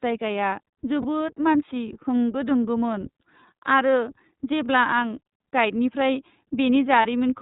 जायगाया जोबोद मानसि होंगो दोंगोमोन, आरो जेब्ला आं गाइदनिफ्राय बेनि जारिमिनखौ